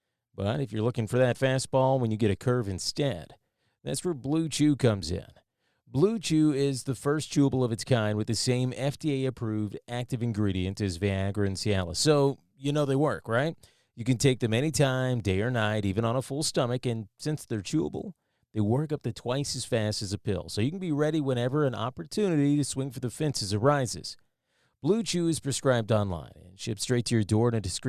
But if you're looking for that fastball when you get a curve instead, that's where Blue Chew comes in. Blue Chew is the first chewable of its kind with the same FDA approved active ingredient as Viagra and Cialis. So, you know they work, right? You can take them anytime, day or night, even on a full stomach. And since they're chewable, they work up to twice as fast as a pill. So you can be ready whenever an opportunity to swing for the fences arises. Blue Chew is prescribed online and shipped straight to your door in a discreet